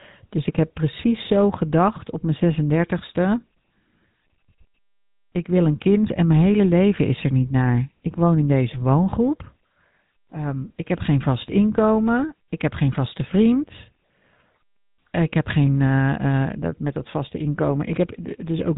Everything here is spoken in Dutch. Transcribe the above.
Dus ik heb precies zo gedacht op mijn 36ste. Ik wil een kind en mijn hele leven is er niet naar. Ik woon in deze woongroep. Ehm, ik heb geen vast inkomen. Ik heb geen vaste vriend. Ik heb geen, eh, eh, dat, met dat vaste inkomen. Ik heb dus ook